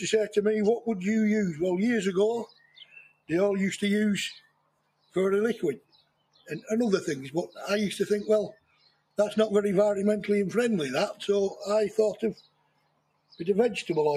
to say to me, what would you use? Well, years ago, they all used to use Fairy Liquid and, and other things, but I used to think, well, that's not very environmentally friendly, that, so I thought of a bit of vegetable